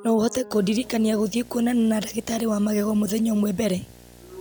no ũhote kũndirikania gũthiĩ kwonana na ndagĩtarĩ wa magego mũthenya ũmwe mbere